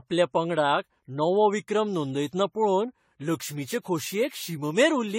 आपल्या पंगडाक नवो विक्रम नोंदयतना पळोवन लक्ष्मीचे खोशयेक शीममेर उरलीना.